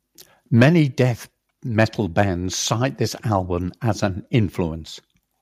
Many death metal bands cite this album as an influence.